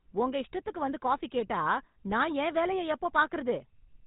உங்க இஷ்டத்துக்கு வந்து காபி கேட்டா நான் என் வேலையை எப்போ பார்க்கிறது?